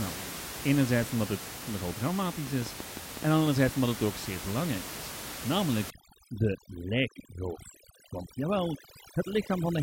vermelden. Enerzijds omdat het nogal dramatisch is, en anderzijds omdat het ook zeer belangrijk is, namelijk de lijkroof. Want jawel, het lichaam van de